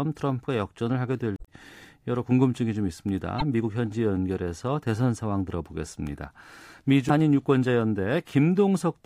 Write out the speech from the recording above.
트럼프가 역전을 하게 될지 여러 궁금증이 좀 있습니다. 미국 현지 연결해서 대선 상황 들어보겠습니다. 미주 한인 유권자 연대 김동석